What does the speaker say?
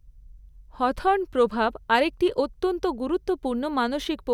Hawthorne প্রভাব আরেকটি অত্যন্ত গুরুত্বপূর্ণ মানসিক